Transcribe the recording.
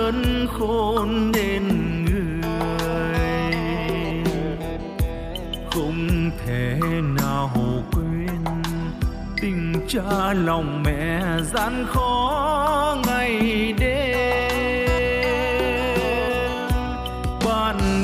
lớn khôn nên người không thể nào quên tình cha lòng mẹ gian khó ngày đêm